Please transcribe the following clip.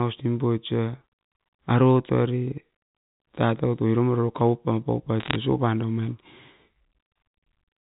aus nim poit aro tare, tatakot tare iro mara kau op pait os, os, osopan omain.